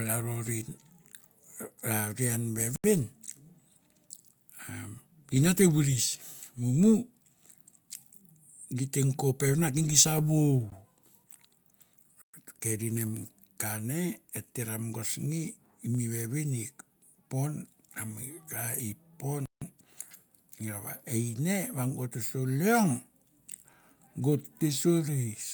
lalro rei re ian mi vevin umm ine a te vuris. Mumu gi teng ko peiven va ke ngi sa vou, et keri ne mi ka ne, et te ra mogos nge mi vevin ipopon a mi ka ipopon nge va e ine va gor toso leong gor te so rei.